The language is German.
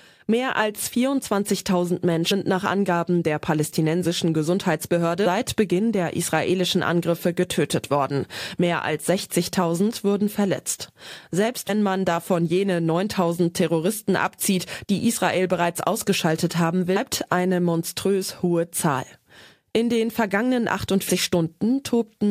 Mehr als 24.000 Menschen sind nach Angaben der palästinensischen Gesundheitsbehörde seit Beginn der israelischen Angriffe getötet worden. Mehr als 60.000 wurden verletzt. Selbst wenn man davon jene 9.000 Terroristen abzieht, die Israel bereits ausgeschaltet haben will, bleibt eine monströs hohe Zahl. In den vergangenen 48 Stunden tobten